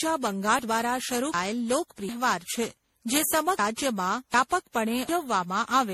બંગાળીઓ દ્વારા શરૂ કરાયેલ લોકપ્રિય તહેવાર છે જે સમગ્ર રાજ્યમાં વ્યાપકપણે ઉજવવામાં આવે